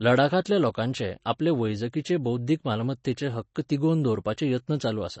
लडाखांतल्या लोकांचे, आपले वैजकीचे बौध्दिक मालमत्तेचे हक्क तिगोवन दवरपाचे यत्न चालूच आसात.